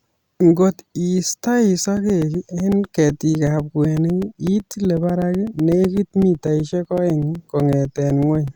Ngot iistoi sokek eng ketikab kwenik itilee barak netik mitaishek oeng kong'etee ng'ony